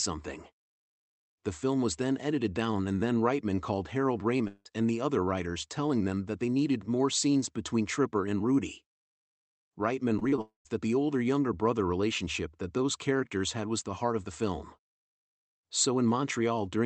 something. The film was then edited down, and then Reitman called Harold Ramis and the other writers, telling them that they needed more scenes between Tripper and Rudy, Reitman realized that the older younger brother relationship that those characters had was the heart of the film. So in Montreal during